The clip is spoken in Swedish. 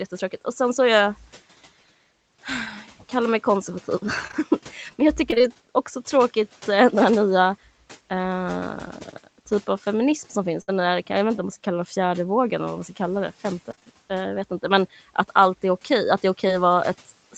jättetråkigt. Och sen så är jag, kallar mig konservativ. men jag tycker det är också tråkigt den här nya uh, typ av feminism som finns. Den där, jag vet inte om man ska kalla det fjärde vågen eller vad man ska kalla det, femte, jag uh, vet inte. Men att allt är okej, att det är okej att vara ett